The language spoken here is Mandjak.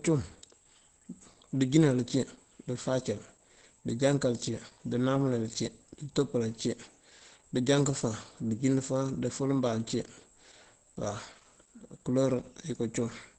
cum, dëjínal, dëfácal, dëjankal ci, dënaam uleel ci dëtopal ci, dëjankëfaan, dëjínëfaan dëfëlbaan ci waw, ikulor iko cumm.